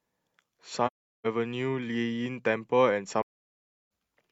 Sunbird Avenue Lei Yin Temple and Summer